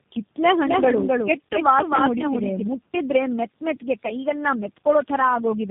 ಕಿತ್ಳೆ ಹಣ್ಣ್‌ಗಳು ಕೆಟ್ಟ್ ವಾಸ್ನೆ ಹೊಡೀತಿವೆ.. ಮುಟ್ಟಿದ್ರೆ ಮೆತ್ಮೆತ್ಗೆ ಕೈಗೆಲ್ಲ ಮೆತ್ಕೊಳೋ ಥರ ಆಗೋಗಿವೆ.